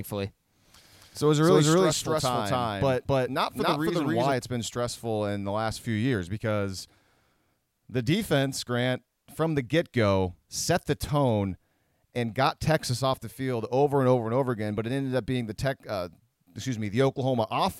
thankfully. So it was a really stressful time, but not for the reason why it's been stressful in the last few years, because the defense, Grant, from the get go, set the tone and got Texas off the field over and over and over again. But it ended up being the tech, uh, excuse me, the Oklahoma offense